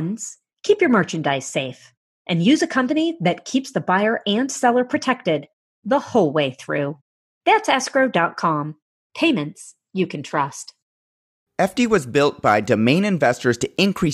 funds, keep your merchandise safe and use a company that keeps the buyer and seller protected the whole way through. That's escrow.com. Payments you can trust. Efty was built by domain investors to increase